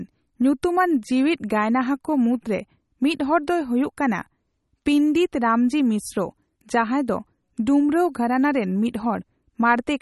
ᱧᱩᱛᱩᱢᱟᱱ ᱡᱤᱣᱮᱫ ᱜᱟᱭᱱᱟᱦᱟ ᱠᱚ ᱢᱩᱫ ᱨᱮ ᱢᱤᱫ ᱦᱚᱲᱫᱚᱭ ᱦᱩᱭᱩᱜ ᱠᱟᱱᱟ ᱯᱤᱱᱫᱤᱛ ᱨᱟᱢᱡᱤ ᱢᱤᱥᱨᱚ ᱡᱟᱸᱦᱟᱭ ᱫᱚ ᱰᱩᱢᱨᱟᱣ ᱜᱷᱚᱨᱟᱱᱟ ᱨᱮᱱ ᱢᱤᱫ ᱦᱚᱲ ᱢᱟᱲᱛᱮ